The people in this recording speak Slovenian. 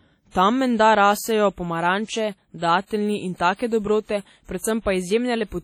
Tam menda rasejo pomaranče, dateljni in take dobrote, predvsem pa izjemne